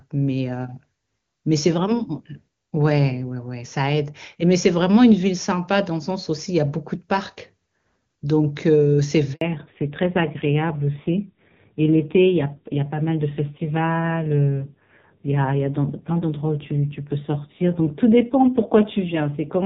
Mais euh, mais c'est vraiment... Ouais, ouais, ouais, ça aide. Et mais c'est vraiment une ville sympa dans le sens aussi, il y a beaucoup de parcs. Donc, euh, c'est vert, c'est très agréable aussi. Et l'été, il y a, il y a pas mal de festivals, euh, il y a, il y a dans- plein d'endroits où tu, tu peux sortir. Donc, tout dépend pourquoi tu viens. C'est quand